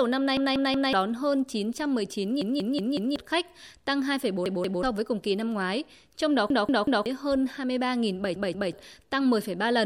đầu năm nay, Hải Dương đón hơn 919.600 lượt khách, tăng 2,4 lần so với cùng kỳ năm ngoái. Trong đó khách quốc tế hơn 23.700 lượt, tăng 10,3 lần.